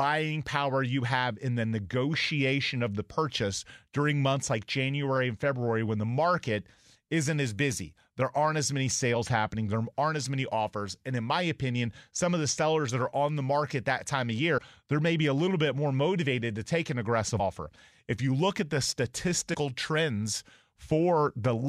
buying power you have in the negotiation of the purchase during months like January and February when the market isn't as busy. There aren't as many sales happening. There aren't as many offers. And in my opinion, some of the sellers that are on the market that time of year, they're maybe a little bit more motivated to take an aggressive offer. If you look at the statistical trends for the